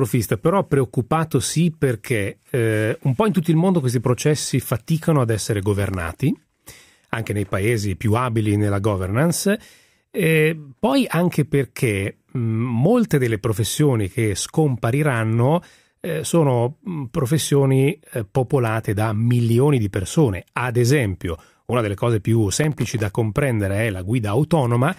però preoccupato sì perché eh, un po' in tutto il mondo questi processi faticano ad essere governati, anche nei paesi più abili nella governance, eh, poi anche perché mh, mm, molte delle professioni che scompariranno eh, sono mm, professioni eh, popolate da milioni di persone, ad esempio una delle cose più semplici da comprendere è la guida autonoma